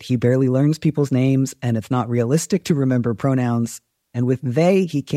he barely learns people's names and it's not realistic to remember pronouns. And with they, he can't